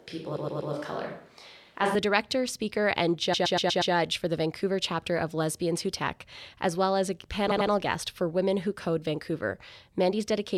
people of color. As the director, speaker, and judge for the Vancouver chapter of Lesbians Who Tech, as well as a panel guest for Women Who Code Vancouver, Mandy's dedication